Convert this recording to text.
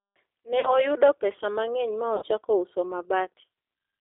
ne oyudo pesa mang'eny ma ochako uso mabat